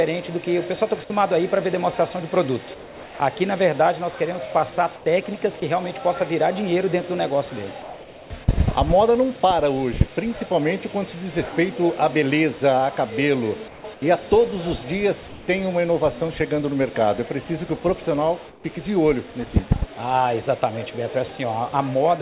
diferente do que o pessoal está acostumado aí para ver demonstração de produto. Aqui, na verdade, nós queremos passar técnicas que realmente possa virar dinheiro dentro do negócio dele. A moda não para hoje, principalmente quando se diz respeito à beleza, a cabelo, e a todos os dias tem uma inovação chegando no mercado. É preciso que o profissional fique de olho nesse item. Ah, exatamente, Beto. É assim, ó, a moda